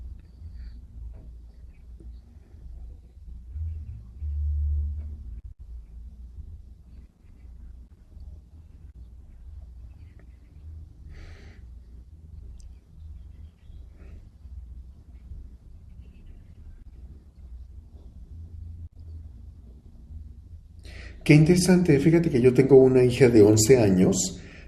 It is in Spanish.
Qué interesante, fíjate que yo tengo una hija de 11 años,